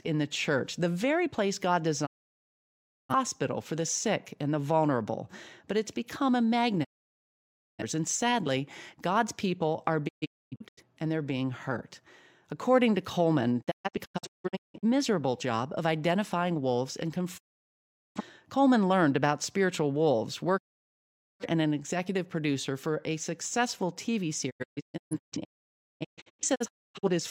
in the church, the very place God designed hospital for the sick and the vulnerable. But it's become a magnet and sadly, God's people are being duped and they're being hurt. According to Coleman, that's because we're doing a miserable job of identifying wolves and confronting Coleman learned about Spiritual Wolves working and an executive producer for a successful TV series in the 1980s. He says Hollywood is